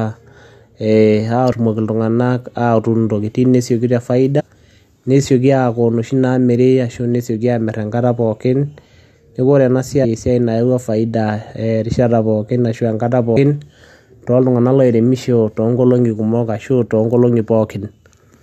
they sell all times so this work has brought profit at all times to people who plant for many days or all times